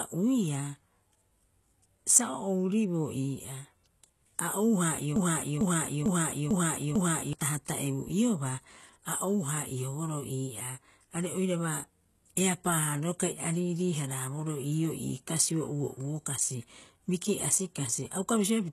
roga'uia sa o ouriboo ii'aa a ouhaa'ioboroo hatahata ebu'iobaa a ou- haa'ioboroo ii'aa. Are oiraba eapaa- haaraaroo kai ariirii- haraaboroo ii'oo ii kasio uo'uo kasi, biki'asi kasi a uka bisioea